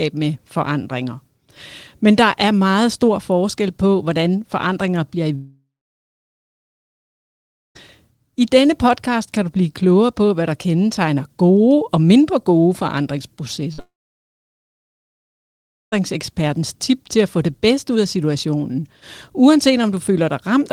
med forandringer. Men der er meget stor forskel på, hvordan forandringer bliver I denne podcast kan du blive klogere på, hvad der kendetegner gode og mindre gode forandringsprocesser. forandringsekspertens tip til at få det bedste ud af situationen. Uanset om du føler dig ramt